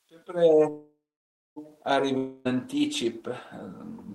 Sempre arivé anticip, a